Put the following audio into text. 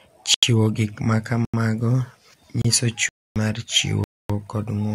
Chiwo gik ma kamago nyiso chuny mar chiwo kod